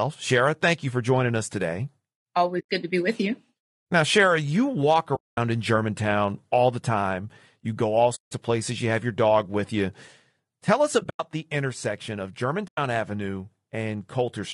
Shara, thank you for joining us today. Always good to be with you. Now, Shara, you walk around in Germantown all the time. You go all of places. You have your dog with you. Tell us about the intersection of Germantown Avenue and Coulter